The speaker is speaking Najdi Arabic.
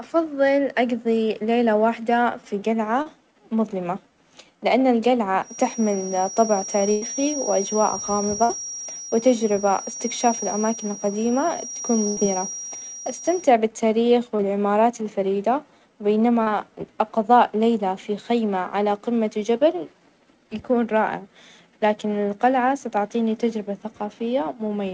أفظل استكشف المحيط لإنه مليئًا بالأسرار، الكائنات البحرية المتنوعة، وكمان يمنحني فرصة استكشف العالم الجديد تحت الماء، أجد المحيط مثير وغامظ، وكثيرٌ من أسراره لا تزال غيرمستكشفة بينما الفظاء مثير أيظًا، إلى أن المحيط قريب جدًا مننا يمكننا التفاعل مع الحياة فيه بشكل مباشر.